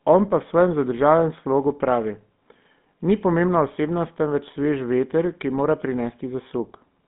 On pa v svojem zadržanem slogu pravi: "Ni pomembna osebnost, temveč sveži veter, ki mora prinesti zasuk.